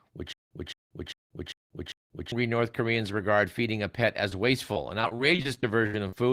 which Hungry North Koreans regard feeding a pet as wasteful, an outrageous diversion of food